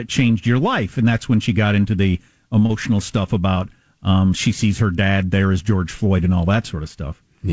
it changed your life? And that's when she got into the emotional stuff about um, she sees her dad there as George Floyd and all that sort of stuff.